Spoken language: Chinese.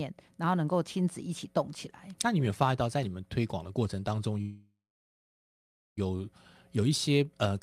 然后能够亲子一起动起来。那你们有发觉到，在你们推广的过程当中，有有一些呃，